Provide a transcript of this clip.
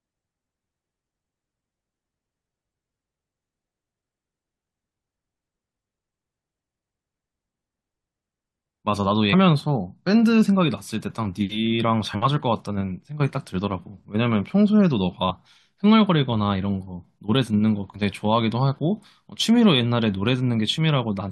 맞아. 나도 하면서 밴드 생각이 났을 때 딱 니랑 잘 맞을 것 같다는 생각이 딱 들더라고. 왜냐면 평소에도 너가 흥얼거리거나 이런 거, 노래 듣는 거 굉장히 좋아하기도 하고, 어, 취미로 옛날에 노래 듣는 게 취미라고 나한테